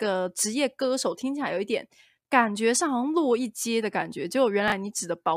个职业歌手，听起来有一点感觉上好像落一阶的感觉。就原来你指的保